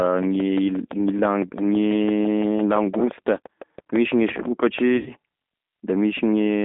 gne lang- gne langosta, misy gne sokatry, da misy